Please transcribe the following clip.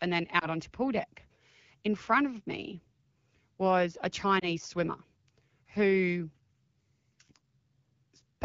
and then out onto pool deck. In front of me was a Chinese swimmer who